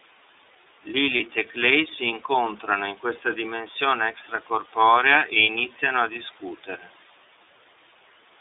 Lilith e Clay, si incontrano in questa dimensione extracorporea e iniziano a discutere.